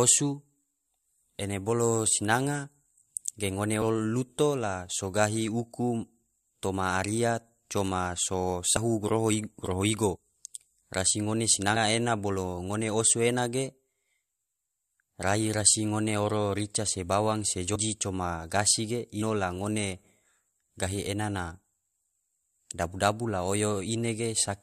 osu ene bolo sinanga ge ngone oro luto la so gahi uku toma ria coma so sahu goroho igo rasi ngone sinanga ena bolo ngone osu ena ge rai rasi ngone oro rica se bawang se joji coma gasi ge ino la ngone gahi ena ma dabu dabu la ngone oyo ine ge saki